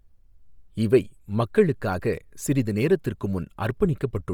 இவை மக்களுக்காக சிறிது நேரத்துக்கு முன் அர்ப்பணிக்கப்பட்டுள்ளன.